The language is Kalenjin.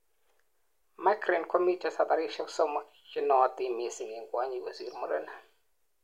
migraine komiten sabarishek somok chenootin missing en kwonyik kosir murenik